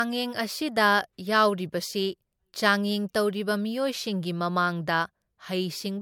ꯆꯥꯡꯌꯦꯡ ꯑꯁꯤꯗ ꯌꯥꯎꯔꯤꯕꯁꯤ ꯆꯥꯡꯌꯦꯡ ꯇꯧꯔꯤꯕ ꯃꯤꯑꯣꯢꯁꯤꯡꯒꯤ ꯃꯃꯥꯡꯗ ꯍꯩꯁꯤꯡꯕꯁꯤꯡ